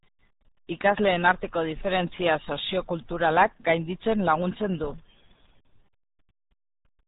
Ikasleen arteko diferentzia soziokulturalak gainditzen laguntzen du.